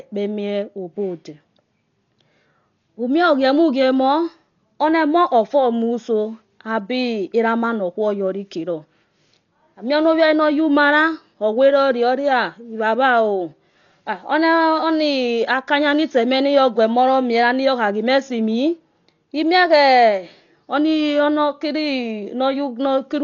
kpemie obode, umie ugosmo ugiemo. onomo. ofurmu. muso abe erama oyolikelo. amie uno uiolinoyu. umala. ogweroli. baba o. anakan ga niyo. guomolire niyo. ayo ghime simi inuekre uno kilo